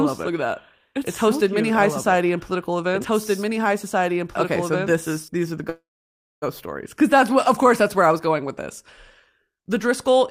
Look at that. It's so cute. I love it. It's hosted many high society and political events. Okay, so this is these are the ghost stories because that's what, of course that's where I was going with this. The Driskill